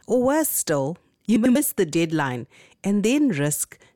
Or worse still, you miss the deadline and then risk